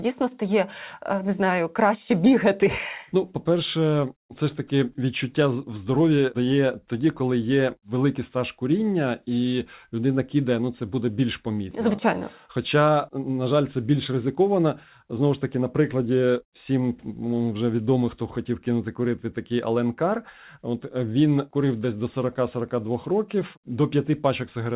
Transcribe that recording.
дійсно стає е, не знаю, краще бігати? Ну, по-перше, це ж таки відчуття в здоров'ї дає тоді, коли є великий стаж куріння, і людина кидає, ну це буде більш помітно. Звичайно. Хоча, на жаль, це більш ризиковано. Знову ж таки, на прикладі всім вже відомих, хто хотів кинути курити, такий Ален Кар. От е, він курив десь до 40-42 років, до п'яти пачок сигарет